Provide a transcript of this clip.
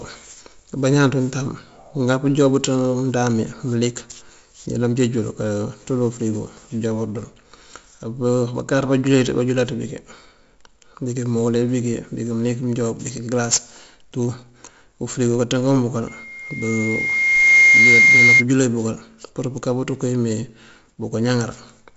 Bañaan ţí untab baŋal pënjuwáabin mëndáami mëlik bëyëlan kanjee mël bunkanţú dí ufërigo pënjuwáabëţin. Bakáaţ jule dí banjulaţ bíkí, bíkí mëwole bíkí mëlik mënjuwáab bíkí ngëlas tú ufërigo kanţënkun bëkël, bundoona pënjule bëkël pur pënká bëţ koowí mee bunkáñaŋara.